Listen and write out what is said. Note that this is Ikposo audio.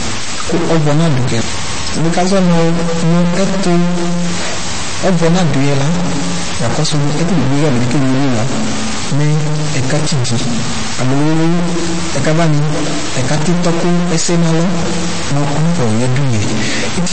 kʋ ɔvɔ nadʋ kela nikaʒɔ nʋ mʋ ɛtʋ ɔvɔ nadʋɛ la yakɔsʋ nʋ ɛkʋ dekpekpe kʋ yabe nekele nunye li la mɛ ɛka titi alo ɛkawani ɛkati tɔkʋ ɛsɛ nalɔ ɔnafɔ yadʋ yɛ